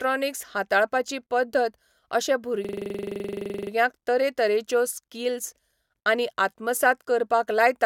electronics हाताळपाची पद्दत अशें भुरग्यांक तरेतरेच्यो स्किलसय आमी आत्मसाद करपाक लायतात